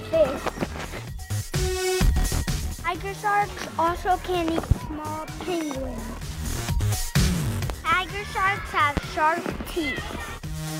fish. Tiger sharks also can eat small penguins. Tiger sharks have sharp teeth.